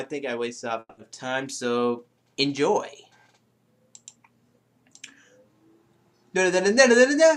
think I wasted off enough time, so enjoy. No, no, no, no, no, no, no.